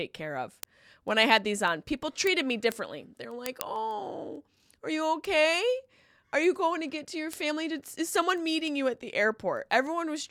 take care of. When I had these on, people treated me differently. They're like, oh, are you okay? Are you going to get to your family? is someone meeting you at the airport? Everyone was